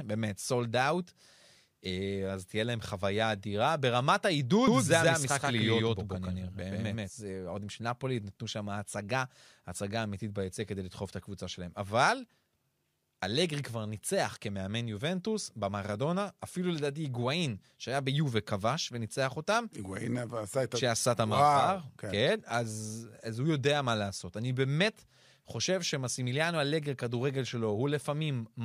באמת, סולד אאוט. אה, אז תהיה להם חוויה אדירה. ברמת העידוד, זה המשחק להיות בו כנראה, באמת. האוהדים של נפולי נתנו שם הצגה, הצגה אמיתית ביצא כדי לדחוף את הקבוצה שלהם. אבל אלגרי כבר ניצח כמאמן יובנטוס במרדונה, אפילו לדעתי היגואין, שהיה ביובה כבש וניצח אותם. היגואין עשה את ה... שעשה את המעבר, כן. כן אז, אז הוא יודע מה לעשות. אני באמת... חושב שמסימיליאנו אלגר, כדורגל שלו, הוא לפעמים